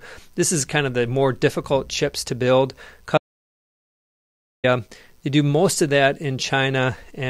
This is kind of the more difficult chips to build. Customers Nvidia, they do most of that in China